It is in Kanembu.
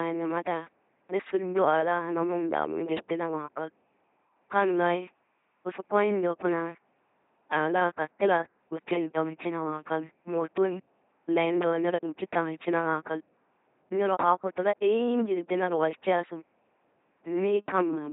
laayi numma daa desullo aa laa namum damu njirdinawa kal, kam laayi usu koyin dowo kuna aa laa katila wotirri n tawuncinawa kal, moto n leyin dowo niro inci tawuncinawa kal, niro aa kotula eyiyi njirdinaro walcaso, niyi kam laan